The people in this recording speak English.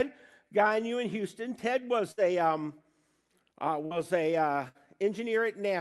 guy I knew in Houston, Ted was a, um, uh, was a uh, engineer at